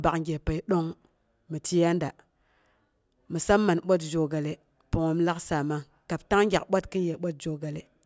bak gye pəi dongng mi tieiya da. Musamman bwat zhogalle pangngoom lak saamang kab tang gyak bwat-kiroye bwat zhogalle,